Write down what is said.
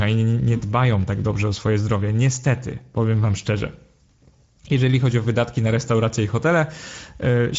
zwyczajnie nie dbają tak dobrze o swoje zdrowie. Niestety, powiem Wam szczerze. Jeżeli chodzi o wydatki na restauracje i hotele, e,